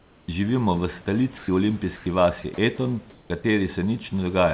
Živimo v satelitski olimpijski vasi Eton, v kateri se nič ne dogaja,